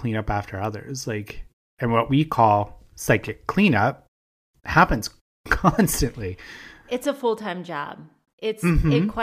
clean up after others. Like, and what we call psychic cleanup happens constantly. It's a full time job. It's mm-hmm. it